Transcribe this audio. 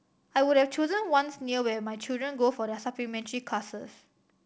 I would have chosen ones near where my children go for their supplementary classes